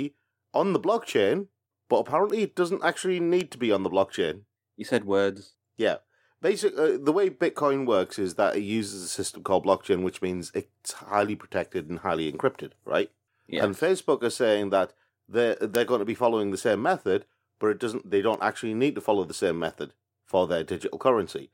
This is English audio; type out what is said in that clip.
on the blockchain, but apparently it doesn't actually need to be on the blockchain. You said words. Yeah. Basically, uh, the way Bitcoin works is that it uses a system called blockchain, which means it's highly protected and highly encrypted, right? And Facebook is saying that they're they're going to be following the same method, but it doesn't. They don't actually need to follow the same method for their digital currency.